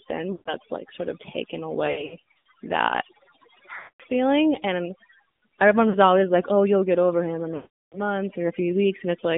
since that's like sort of taken away that hurt feeling and everyone was always like, "Oh, you'll get over him in months or a few weeks," and it's like